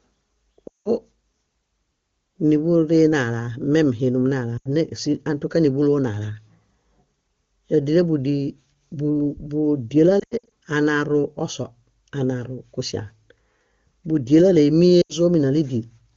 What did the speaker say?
níḃuree nalaa mem hinum nalaa ãtuka níḃuloo nalaa. Yádilaḃudi búdielale anaru oso, anaru kuŝaan. Búdielale míezominalediel,